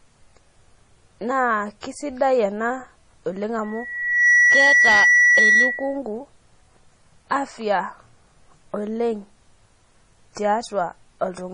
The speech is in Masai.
na kesidia ena oleng amu keeta elukungu afya oleng tiatua